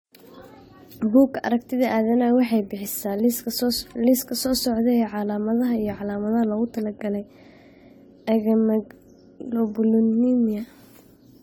Bugaa aragtida aDdanaha waxay bixisaa liiska soo socda ee calaamadaha iyo calaamadaha loogu talagalay agammaglobulinemia.